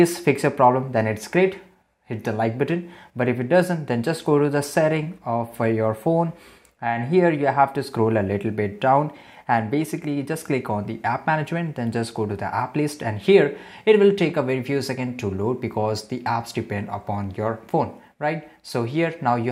this fix a problem then it's great hit the like button but if it doesn't then just go to the setting of your phone and here you have to scroll a little bit down and basically just click on the app management then just go to the app list and here it will take a very few seconds to load because the apps depend upon your phone right so here now you